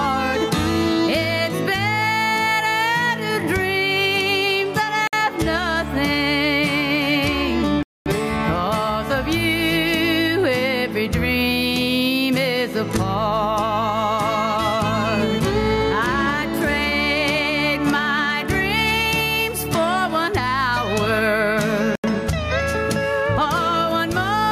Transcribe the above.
It's better to dream than have nothing. Cause of you, every dream is a part.